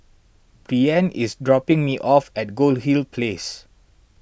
Breann is dropping me off at Goldhill Place